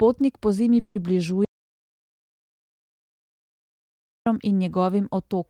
popotnik pozimi približuje, jezerom in njegovim otokom.